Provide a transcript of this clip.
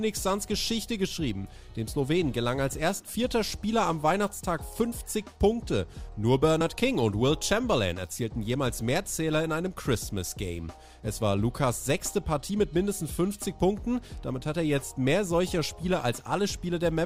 Suns Geschichte geschrieben. Dem Slowenen gelang als erst vierter Spieler am Weihnachtstag 50 Punkte. Nur Bernard King und Will Chamberlain erzielten jemals mehr Zähler in einem Christmas Game. Es war Lukas sechste Partie mit mindestens 50 Punkten. Damit hat er jetzt mehr solcher Spiele als alle Spiele der